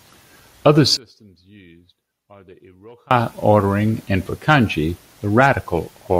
Other systems used are the "iroha" ordering, and, for kanji, the radical